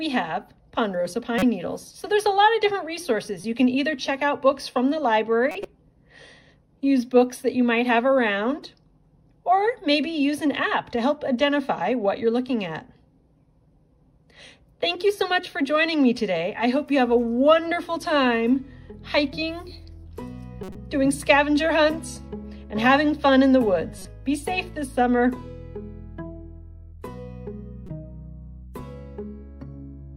we have ponderosa pine needles. So there's a lot of different resources. You can either check out books from the library, use books that you might have around, or maybe use an app to help identify what you're looking at. Thank you so much for joining me today. I hope you have a wonderful time hiking, doing scavenger hunts, and having fun in the woods. Be safe this summer.